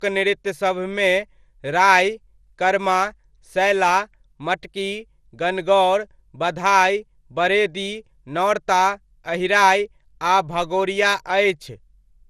नृत्यसभमे राइ, कर्मा, सैला, मटकी, गणगौर, बधाइ, बरेदी, नौरता, अहिराइ आ भगोरिया अछि।